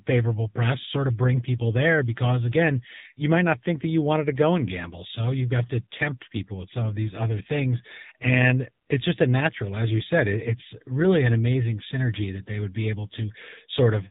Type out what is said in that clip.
favorable press, sort of bring people there because again, you might not think that you wanted to go and gamble. So you have to tempt people with some of these other things. And it's just a natural, as you said, it's really an amazing synergy that they would be able to sort of